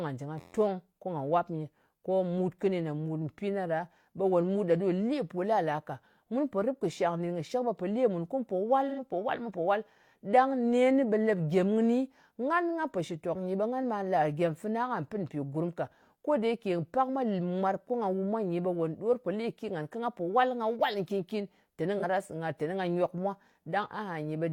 nga jɨ nga tòng ko nga wap nyɨ. Ko mut kɨni nè mut mpi na ɗa, ɓe won mut ɗa ɗo lepo la-la ka. Mun pò rɨp kɨ shàk nɗin kɨ shɨk ɓe pò le mùn, kum po wal, po wal. Ɗang nen lep gyem kɨni. Ngan nga po shitok nyi, ɓe ngan ɓa la gem fana kà pɨn mpì gurm ka. Ko de ye ke pak mwa mwarp, ko nga wum mwa nyi ɓe ɗor po leke ngan, ko nga po wal. Nga wal nkin-kin teni nga rasa, teni nga nyok mwa. Ɗang ahanyi ɓe